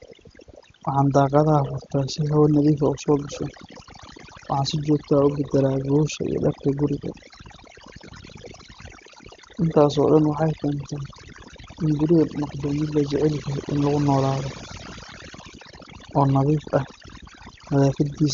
Waxaan daaqadaha furtaa si hawo nadiif ah u soo gasho, waxaana si joogto ah u beddelaa gogosha iyo dharka guriga. Intaas oo dhan waxay keentaa in gurigu noqdo meel la jecel yahay in lagu noolaado, oo nadiif ah,